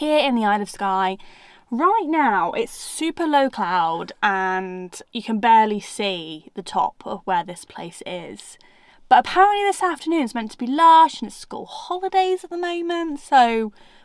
here in the Isle of Skye Right now, it's super low cloud and you can barely see the top of where this place is. But apparently this afternoon is meant to be lush and it's school holidays at the moment, so